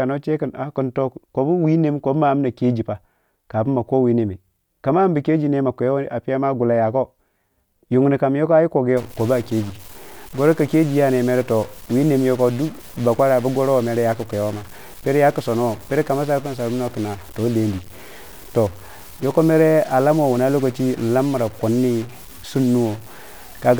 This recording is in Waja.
kanache in a' kopu wii neme kopu ma amno keji pa kapun ma ko wii neme kama amminbu keji ne ma kwewe a piiyau ma gullai yako yungne kam yoka aii koguyau kopu a keji goro ka keji yane mere too wii nem yoko ba kwara bugorowan mera ma yaku kwewou mo pero yaku sonuwou pero kama sarpiina samnuwai in a toh leidi toh yoko mere a lamui we wuna lokaci nlam, milla kunni surnuwo aga